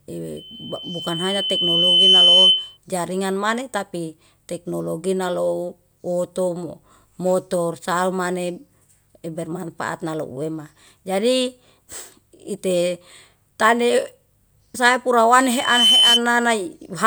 i bukan hanya teknologi nalo jaringan maneh tapi teknologi nalo otomo, motor, sal maneh ebermanpaat naloo ema. Jadi ite tane sapura wanhe anahe ana nai